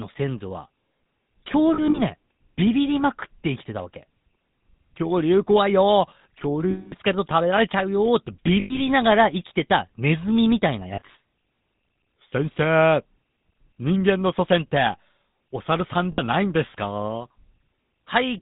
の先祖は、恐竜にね、ビビりまくって生きてたわけ。恐竜怖いよ恐竜つかると食べられちゃうよってビながら生きてたネズミみたいなやつ。先生、人間の祖先ってお猿さんゃないんですかはい、